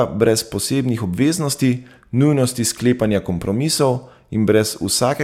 brez posebnih obveznosti, nujnosti sklepanja kompromisov in brez vsakega